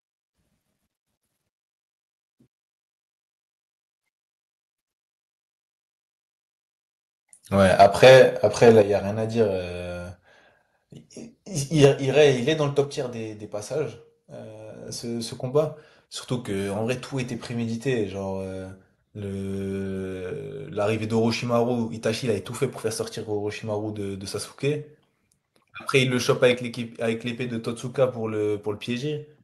Ouais, après, après là, il n'y a rien à dire. euh, il, il, il est il est dans le top tier des, des passages, euh, ce, ce combat. Surtout que, en vrai, tout était prémédité. Genre, euh, le, l'arrivée d'Orochimaru, Itachi, il avait tout fait pour faire sortir Orochimaru de, de Sasuke. Après, il le chope avec l'équipe, avec l'épée de Totsuka pour le, pour le piéger.